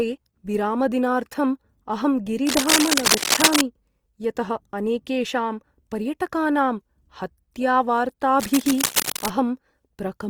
विरामदिनार्थम् अहं गिरिधाम न गच्छामि, यतः अनेकेषां पर्यटकानां हत्यावार्ताभिः अहं